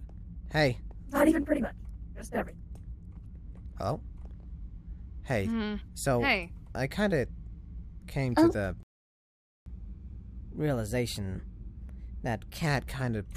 Hey. Not even pretty much. Just everything. Hello. Oh. Hey. Mm. So hey. I kind of came to oh. the realization that Cat kind of